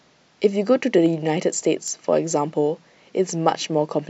if you go to the united states for example it's much more